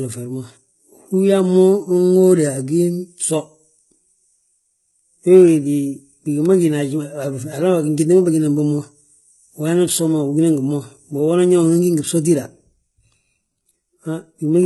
feri ma, hú yaa mo, unŋóode a gii bso, we wéeti bigi ma gina haji ma, a ginjeti ma bâginan mo. Uyaa nan bso ma, ugí nan ngi mo, mbo wo nan nyaa unan gí ngi bso tída, han wi ma